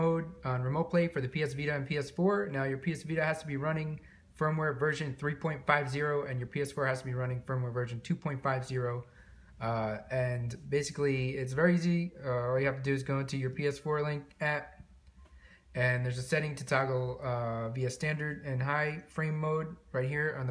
mode on remote play for the PS Vita and PS4. Now your PS Vita has to be running firmware version 3.50 and your PS4 has to be running firmware version 2.50. Uh, and basically it's very easy, uh, all you have to do is go into your PS4 link app and there's a setting to toggle uh, via standard and high frame mode right here on the